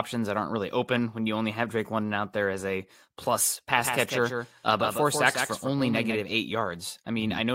options that aren't really open when you only have Drake London out there as a plus pass catcher. Uh, but four sacks for only negative eight yards. I mean, mm-hmm. I know